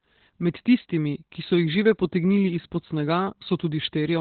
Med tistimi, ki so jih žive potegnili izpod snega, so tudi štirje